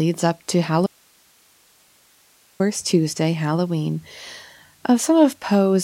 leads up to Halloween, course Tuesday, Halloween, of some of Poe's,